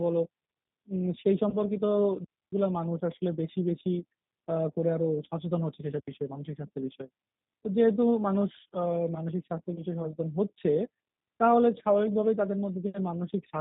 বলো উম, সেই সম্পর্কিত জিনিসগুলা মানুষ আসলে বেশি বেশি আহ, করে আরো সচেতন হচ্ছে সেসব বিষয়ে মানসিক স্বাস্থ্যের বিষয়ে তো যেহেতু মানুষ আহ, মানসিক স্বাস্থ্যের বিষয়ে সচেতন হচ্ছে তাহলে স্বাভাবিকভাবেই তাদের মধ্যে যে মানসিক